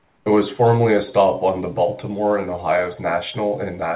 It was formerly a stop on the Baltimore and Ohio's National and